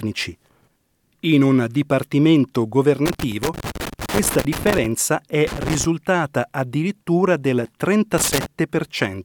etnici. In un dipartimento governativo questa differenza è risultata addirittura del 37%.